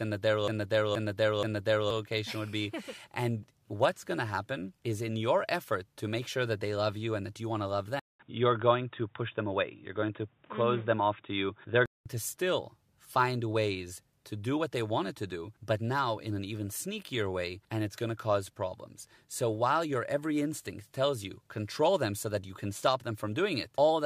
location would be. and what's going to happen is in your effort to make sure that they love you and that you want to love them, you're going to push them away. You're going to close mm-hmm. them off to you. They're going to still find ways to do what they wanted to do, but now in an even sneakier way, and it's going to cause problems. So while your every instinct tells you control them so that you can stop them from doing it, all